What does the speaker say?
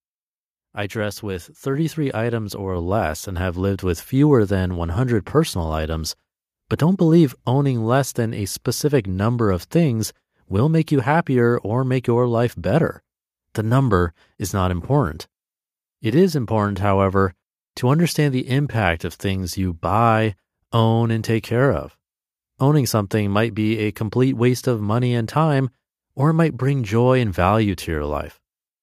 I dress with 33 items or less and have lived with fewer than 100 personal items, but don't believe owning less than a specific number of things will make you happier or make your life better. The number is not important. It is important, however, to understand the impact of things you buy, own, and take care of. Owning something might be a complete waste of money and time, or it might bring joy and value to your life.